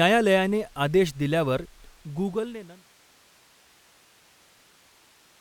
न्यायालयाने आदेश दिल्यावर गुगलने नंतर आक्षेपार्ह मजकूर काढून